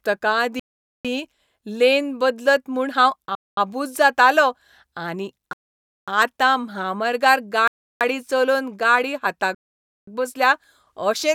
सप्तकां आदीं, लेन बदलत म्हूण हांव आबूज जातालों आनी आतां म्हामार्गार गाडी चलोवन गाडी हाताक बसल्या अशें